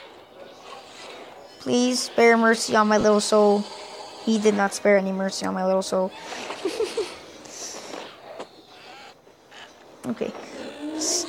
Please spare mercy on my little soul. He did not spare any mercy on my little soul. okay.